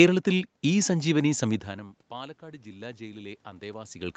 കേരളത്തിൽ ഇ സഞജീവനി സംവിധാനം പാലക്കാട് ജില്ലാ ജയിലിലെ അന്തേവാസികൾക്ക്